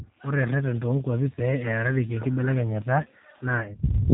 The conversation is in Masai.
ore erreten oonkuapi pee eerareki nkibelekenyat naa enetipat